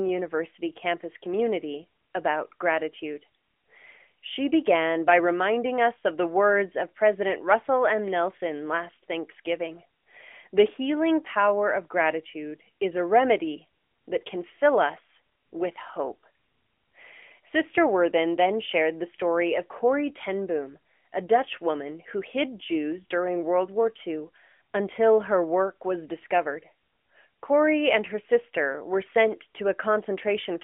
University campus community about gratitude. She began by reminding us of the words of President Russell M. Nelson last Thanksgiving The healing power of gratitude is a remedy that can fill us with hope. Sister Worthen then shared the story of Corrie Ten Boom, a Dutch woman who hid Jews during World War II until her work was discovered. Corrie and her sister were sent to a concentration